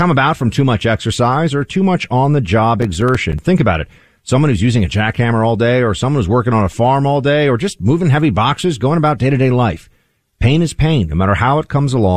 come about from too much exercise or too much on the job exertion. Think about it. Someone who's using a jackhammer all day or someone who's working on a farm all day or just moving heavy boxes, going about day to day life. Pain is pain. No matter how it comes along,